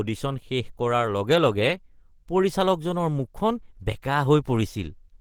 Audition শেষ কৰাৰ লগে লগে পৰিচালকজনৰ মুখখন বেঁকা হৈ পৰিছিল।